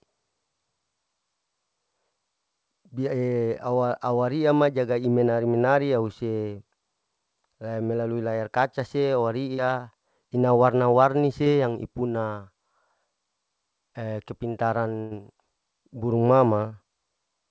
dia au-awaria ma jaga imenar-menari ause, melalui layar kaca seo wari'a ina warna-warni se yang ipuna, kepintaran burung ma ma